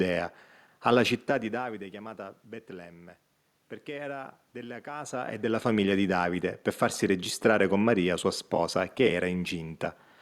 Giudea, alla città di Davide chiamata Betlemme, perché era della casa e della famiglia di Davide, per farsi registrare con Maria, sua sposa, che era incinta.